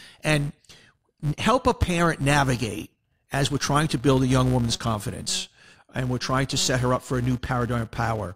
And help a parent navigate as we're trying to build a young woman's confidence and we're trying to set her up for a new paradigm of power,